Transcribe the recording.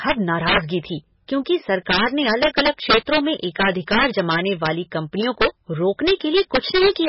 नाराजगी थी क्योंकि सरकार ने अलग अलग क्षेत्रों में एकाधिकार जमाने वाली कंपनियों को रोकने के लिए कुछ नहीं किया।